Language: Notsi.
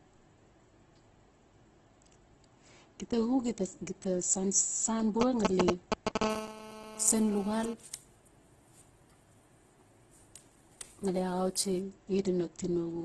gita uxuk gita san buxa ngali sen luxal nglai axauxhi xida no tino